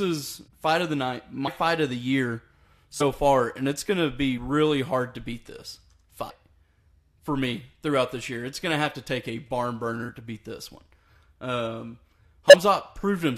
is fight of the night, my fight of the year so far, and it's gonna be really hard to beat this fight for me throughout this year. It's gonna have to take a barn burner to beat this one. Um, Khamzat proved